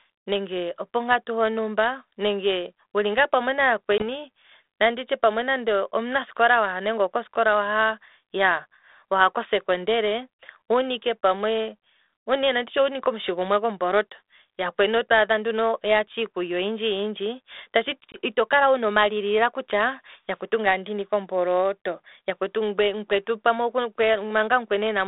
nenge opo nkatu hontumba, wuli ngaa pamwe naya kweni, nanditye pamwe omunasikola waha ngaa, iyaa waha kosekondele, owuna ike omushi gumwe gomboloto, yakweni otwaadha nduno yatsha iikulya oyindji yindji, ito kala wuna omalilila kutya, yakwetu ngaa ndina ike omboloto, manga mukweni